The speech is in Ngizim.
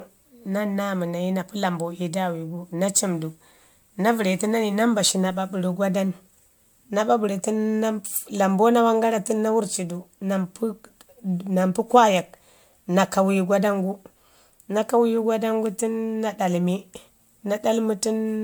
nan na mi nayi na pi lambau ii daawi gu na cimu du, na vare tənu na nai na mbashi na ɓaɓari gwadanu na ɓaɓari tənu nam lambau nawan gara tənu, na warci du, na mpi kaayak na kauyi gwadanu gu. Na kauyi gwadan gu təni na na ɗalmu tənu